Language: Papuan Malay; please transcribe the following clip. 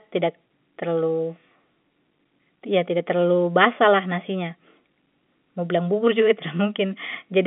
tidak terlalu, ya tidak terlalu basah lah nasinya, mo bilang bubur juga tidak mungkin